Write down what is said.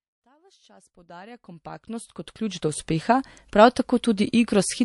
Ta ves čas poudarja kompaktnost kot ključ do uspeha, prav tako tudi igro s